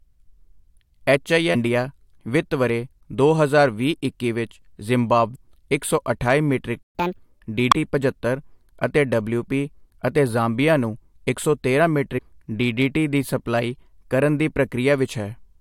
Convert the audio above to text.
HIL India ਵਿੱਤ ਵਰ੍ਹੇ ਦੋ ਹਜ਼ਾਰ ਵੀਹ ਇੱਕੀ ਵਿੱਚ ਜ਼ਿੰਬਾਬਵੇ ਇੱਕ ਸੌ ਅਠਾਈ ਮੀਟ੍ਰਿਕ ਟਨ ਡੀਡੀਟੀ ਪਝੱਤਰ ਅਤੇ ਡਬਲਿਊਪੀ ਅਤੇ ਜ਼ਾਂਬੀਆ ਨੂੰ ਇੱਕ ਸੌ ਤੇਰਾਂ ਮੀਟ੍ਰਿਕ ਡੀਡੀਟੀ ਦੀ ਸਪਲਾਈ ਕਰਨ ਦੀ ਪ੍ਰਕਿਰਿਆ ਵਿੱਚ ਹੈ।